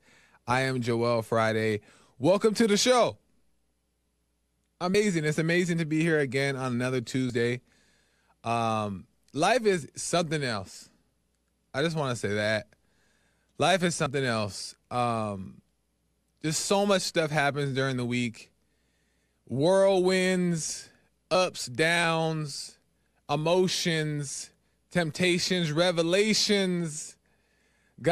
I am Joel Friday. Welcome to the show. Amazing. It's amazing to be here again on another Tuesday. Um, life is something else. I just want to say that. Life is something else. Um, just so much stuff happens during the week whirlwinds, ups, downs, emotions temptations, revelations.